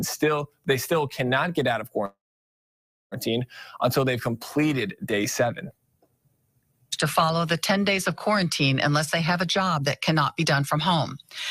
still, they still cannot get out of quarantine until they've completed day 7 to follow the 10 days of quarantine unless they have a job that cannot be done from home.